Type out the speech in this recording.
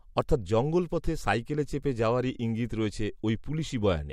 অর্থাৎ জঙ্গলপথে সাইকেলে চেপে যাওয়ারই ঈঙ্গিত রয়েছে, ওই পুলিশি বয়ানে